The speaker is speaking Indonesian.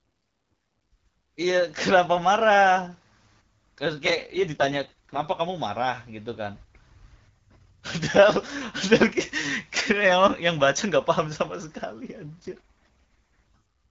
iya kenapa marah kayak ya ditanya kenapa kamu marah gitu kan padahal, padahal yang yang baca nggak paham sama sekali anjir